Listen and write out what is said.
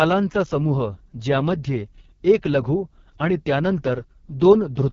तालांचा समूह, ज्यामध्ये एक लघु आणि त्यानंतर दोन